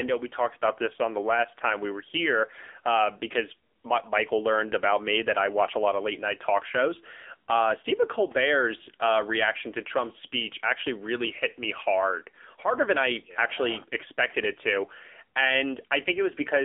know we talked about this on the last time we were here, uh, because M- Michael learned about me that I watch a lot of late night talk shows. Uh, Stephen Colbert's uh, reaction to Trump's speech actually really hit me hard, harder than I yeah. actually expected it to. And I think it was because